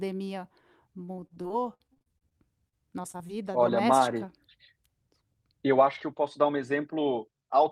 pandemia mudou nossa vida Olha, doméstica? Mari, eu acho que eu posso dar um exemplo